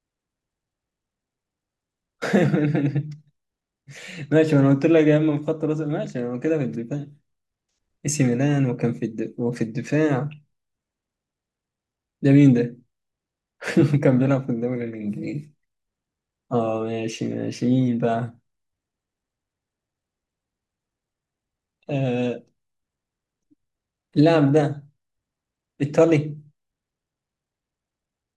ماشي ما انا قلت لك يا اما في خط الوسط ماشي انا كده في الدفاع اي سي ميلان وكان في الد... وفي الدفاع ده مين ده كان بيلعب في الدوري الإنجليزي اه ماشي ماشي مين بقى آه اللاعب ده إيطالي